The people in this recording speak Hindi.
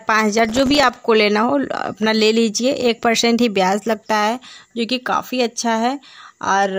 पाँच हज़ार जो भी आपको लेना हो अपना ले लीजिए एक परसेंट ही ब्याज लगता है जो कि काफ़ी अच्छा है और